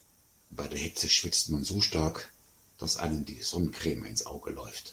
Bei der Hitze schwitzt man so stark, dass einem die Sonnencreme ins Auge läuft.